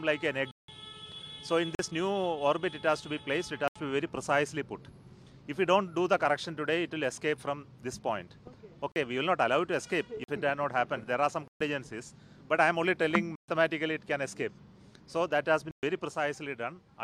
like an egg. So in this new orbit, it has to be placed, it has to be very precisely put. If we don't do the correction today, it will escape from this point. Okay, we will not allow it to escape if it had not happened. There are some contingencies, but I am only telling mathematically it can escape. So that has been very precisely done.